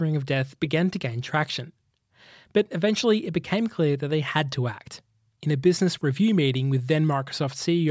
Ring of Death began to gain traction. But eventually, it became clear that they had to act. In a business review meeting with then Microsoft CEO